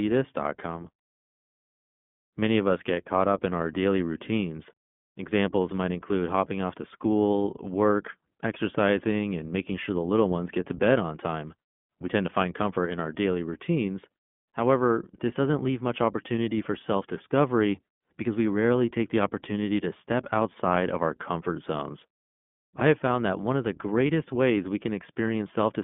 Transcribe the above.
leonlogothetis.com. Many of us get caught up in our daily routines. Examples might include hopping off to school, work, exercising, and making sure the little ones get to bed on time. We tend to find comfort in our daily routines. However, this doesn't leave much opportunity for self discovery because we rarely take the opportunity to step outside of our comfort zones. I have found that one of the greatest ways we can experience self